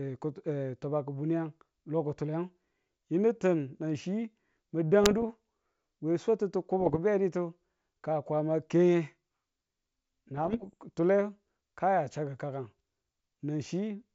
twabaku buniyang lo kutule yinu tin na chi mi dantu we suttutu kobu ki̱beditu, ka Kwama a keye, nan kutule ka ya chakku kakang na chi